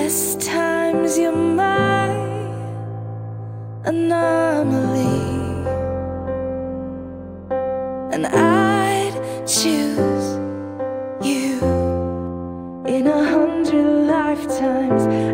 best times, you're my anomaly. And I'd choose. lifetimes